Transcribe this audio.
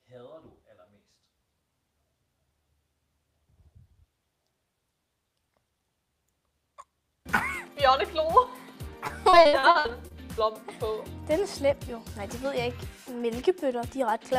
hader du allermest? Bjørnekloe. Åh oh, ja, Der er en blomst på. Den er slem jo. Nej, det ved jeg ikke. Mælkebøtter, de er ret